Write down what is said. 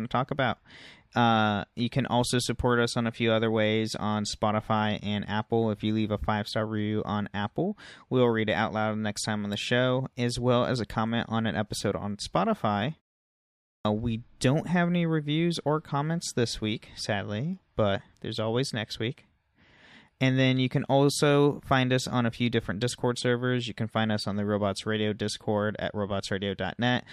to talk about. Uh, you can also support us on a few other ways on Spotify and Apple. If you leave a five star review on Apple, we'll read it out loud next time on the show, as well as a comment on an episode on Spotify. Uh, we don't have any reviews or comments this week, sadly, but there's always next week. And then you can also find us on a few different Discord servers. You can find us on the Robots Radio Discord at robotsradio.net,